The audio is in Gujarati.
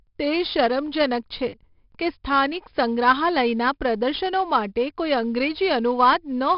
તે શરમજનક છે કે સ્થાનિક સંગ્રહાલયના પ્રદર્શનો માટે કોઈ અંગ્રેજી અનુવાદ